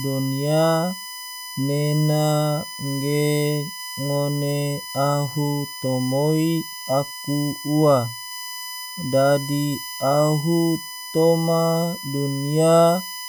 dunia nena ge ngone ahu tomoi aku ua, dadi ahu toma dunia